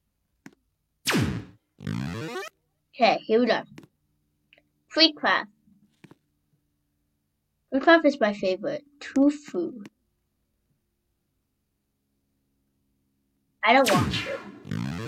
Okay, here we go. Free craft. Free is my favorite. Tofu. I don't want to.